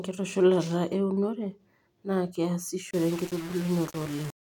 enkitushulata eunore naa keeyasishore enkitubulunoto oleng